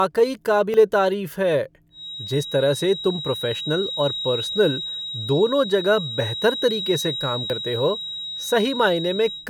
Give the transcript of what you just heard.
वाकई काबिल ए तारीफ़ है। जिस तरह से तुम प्रोफ़ेशनल और पर्सनल, दोनों जगह बेहतर तरीके से काम करते हो, सही मायने में